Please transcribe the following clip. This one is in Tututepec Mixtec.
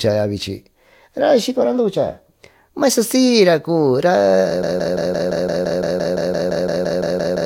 yucua vichi skicora ducha mayuvi sa syira cubi kisy